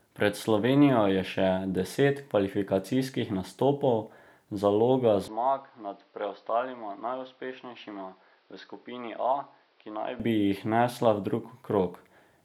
Pred Slovenijo je še deset kvalifikacijskih nastopov, zaloga zmag nad preostalima najuspešnejšima v skupini A, ki naj bi jih nesla v drugi krog,